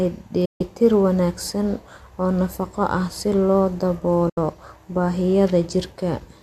dheellitir wanaagsan oo nafaqo ah si loo daboolo baahiyaha jirka.